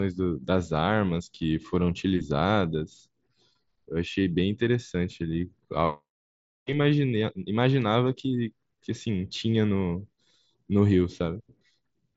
do- das armas que foram utilizadas. Eu achei bem interessante ali. Ah, Imaginei, imaginava que, que assim, tinha no, no Rio, sabe?